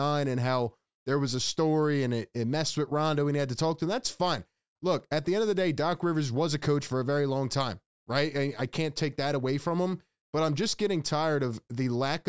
09 and how there was a story and it, it messed with Rondo and he had to talk to him. That's fine. Look, at the end of the day, Doc Rivers was a coach for a very long time, right? I, I can't take that away from him, but I'm just getting tired of the lack